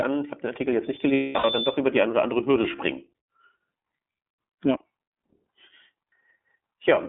an, ich habe den Artikel jetzt nicht gelesen, aber dann doch über die eine oder andere Hürde springen. Ja. Ja,